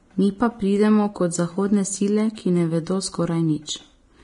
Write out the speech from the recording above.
Mi pa pridemo kot zahodne sile, ki ne vedo skoraj nič.